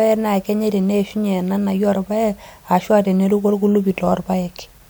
naa kenyae teneishunye enanai oorpaek ashua teneroku irkulupi loorpaek.